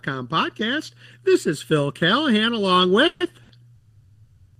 podcast. This is Phil Callahan along with